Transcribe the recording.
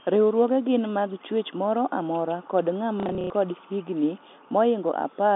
riwruoge gin mag chwech moro amora kod ng'ama nikod higni moingo apar